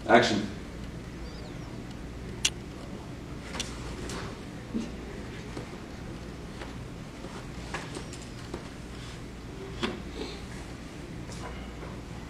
Action.